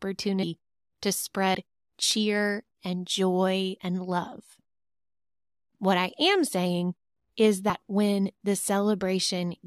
opportunity to spread cheer and joy and love. What I am saying is that when the celebration